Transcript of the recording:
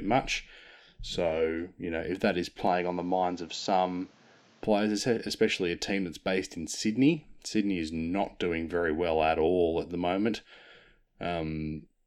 much. So, you know, if that is playing on the minds of some players, especially a team that's based in Sydney, Sydney is not doing very well at all at the moment. Um,